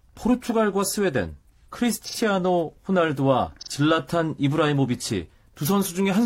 포르투갈과 스웨덴 크리스티아노 호날두와 질라탄 이브라이모비치 두 선수 중에 한